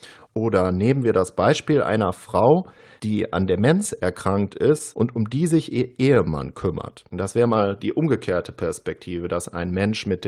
Oder nehmen wir das Beispiel einer Frau, die an Demenz erkrankt ist und um die sich ihr Ehemann kümmert. Und das wäre mal die umgekehrte Perspektive, dass ein Mensch mit